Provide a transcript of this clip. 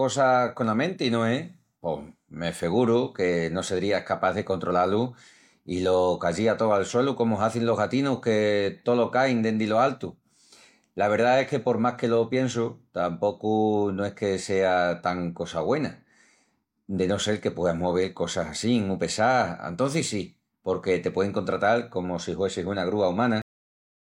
cosas cona menti, no es? Pos me feguru que no sedría escapás de controlá-lu i lo cayía tó al suelu comu hazin los gatinus que tolo cain dendi lo altu. La verdá es que por más que lo pienso tapocu no es que sea tan cosa güena, de no sel que pueas movel cosas assín mu pessás, antocis sí, porque te puein contratal comu si huessis una grúa umana